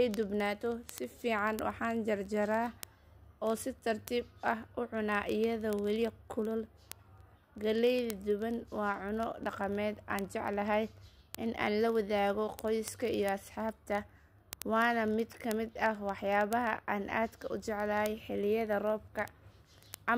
dubnaato si fiican waxaan jarjaraa oo si tartiib ah u cunaa iyadoo weli kulul. Galleeyda duban waa cunno dhaqameed aan jeclahay in aan la wadaago qoyska iyo asxaabta, waana mid ka mid ah waxyaabaha aan aadka u jeclahay xilliyada roobka